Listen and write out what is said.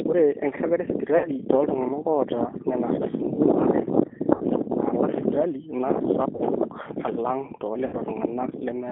ore enkiragata esipitali tooltung'anak oota nena ardasini embaare naalak sipitali naa sapuk alang toolelo tung'anak lemeeta